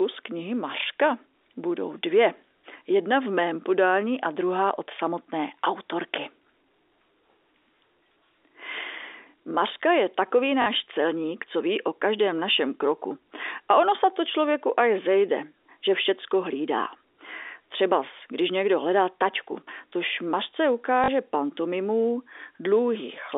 z knihy Mařka? budou dvě. Jedna v mém podání a druhá od samotné autorky. Mařka je takový náš celník, co ví o každém našem kroku. A ono se to člověku aj zejde, že všecko hlídá. Třeba když někdo hledá tačku, tož Mařce ukáže pantomimu, dlouhý